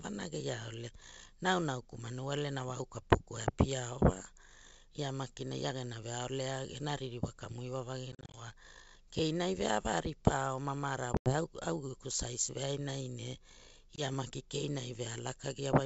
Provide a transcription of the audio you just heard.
vanagia ole na au nauku manuole wa au kapuku e apia o wa ia makina ia gene veaolea gena ririwa kamu iwavagina wa keinai vea ava ripa o mamara eau au au geku sais veainai ne ia maki keinai vea a laka gia wai